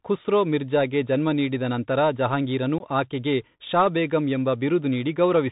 ಖುಸ್ರೋ ಮಿರ್ಜ಼ಾಗೆ ಜನ್ಮ ನೀಡಿದ ನಂತರ ಜಹಾಂಗೀರನು ಆಕೆಗೆ ಷಾ ಬೇಗಂ ಎಂಬ ಬಿರುದು ನೀಡಿ ಗೌರವಿಸಿದನು.